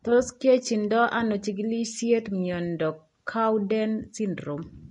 Tos kiyachindo ano chigilisiet mnyondo Cowden syndrome ?